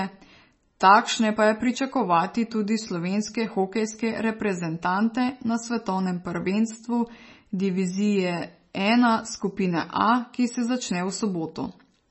takšne pa je pričakovati tudi slovenske hokejske reprezentante na svetovnem prvenstvu divizije I skupine A, ki se začne v soboto.